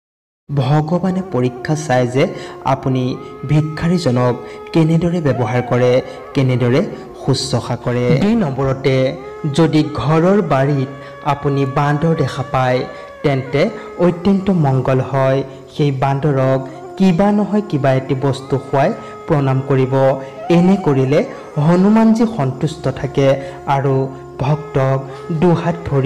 ভগৱানে পৰীক্ষা চায় যে আপুনি ভিক্ষাৰীজনক কেনেদৰে ব্যৱহাৰ কৰে কেনেদৰে শুশ্ৰূষা কৰে দুই নম্বৰতে যদি ঘৰৰ বাৰীত আপুনি বান্দৰ দেখা পায় তেন্তে অত্যন্ত মংগল হয় সেই বান্দৰক কিবা নহয় কিবা এটি বস্তু খুৱাই প্ৰণাম কৰিব এনে কৰিলে হনুমানজী সন্তুষ্ট থাকে আৰু ভক্তক দুহাত ধৰি